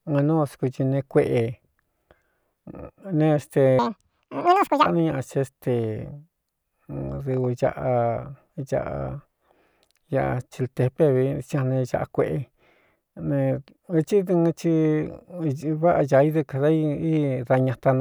ɨn núu suku cɨ ne kuéꞌe neste ɨɨn núu suku ñaꞌa ní ñaa cé ste dɨu aꞌa aꞌa ñaꞌa ci ltepé vi sian ne āꞌa kueꞌe ne vētsí dɨɨn ci váꞌa ñāā i dɨ kāda i í da ñataan